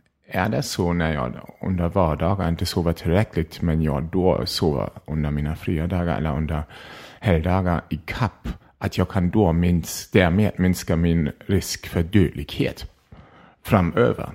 är det så när jag under vardagar inte sover tillräckligt men jag då sover under mina fria dagar eller under helgdagar i kapp att jag kan då minst, därmed minska min risk för dödlighet framöver.